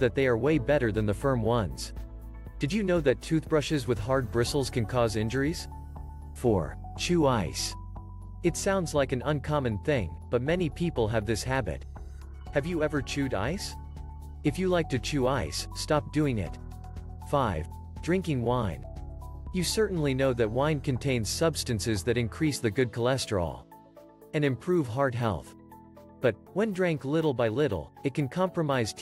that they are way better than the firm ones. Did you know that toothbrushes with hard bristles can cause injuries? 4. Chew ice. It sounds like an uncommon thing, but many people have this habit. Have you ever chewed ice? If you like to chew ice, stop doing it. 5. Drinking wine. You certainly know that wine contains substances that increase the good cholesterol and improve heart health. But, when drank little by little, it can compromise